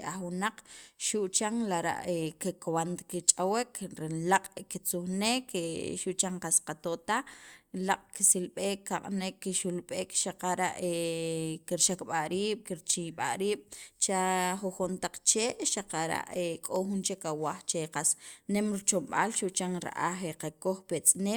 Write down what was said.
aj wunaq xu' chan lara' kekawant kich'awek laaq' kitzujnek xu' chan qas qato taj laaq' kisilb'ek, kaq'anek kixulb'ek xaqara' kirxakb'a' riib' kirch'iyb'a' riib' cha jujon taq chee', xaqara' k'o jun chek awaj qas nem richomb'aal xu' chan ra'aj qakoj pi etz'eneem,